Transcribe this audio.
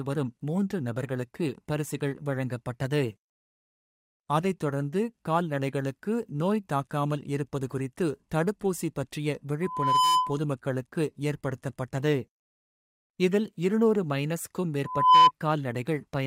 வரும் மூன்று நபர்களுக்கு பரிசுகள் வழங்கப்பட்டது அதைத் தொடர்ந்து கால்நடைகளுக்கு நோய் தாக்காமல் இருப்பது குறித்து தடுப்பூசி பற்றிய விழிப்புணர்வு பொதுமக்களுக்கு ஏற்படுத்தப்பட்டது இதில் இருநூறு மைனஸ்க்கும் மேற்பட்ட கால்நடைகள்